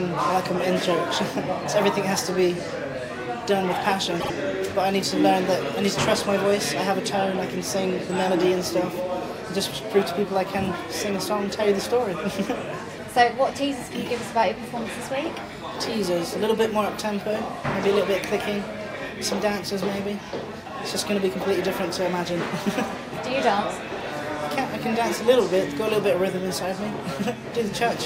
like I'm in church, so everything has to be done with passion. But I need to learn that I need to trust my voice. I have a tone, I can sing the melody and stuff. just prove to people I can sing a song and tell you the story. So what teasers can you give us about your performance this week? Teasers, a little bit more up-tempo, maybe a little bit clicking, some dancers, maybe. It's just going to be completely different to Imagine. Do you dance? I can, I can dance a little bit, got a little bit of rhythm inside me. Do the church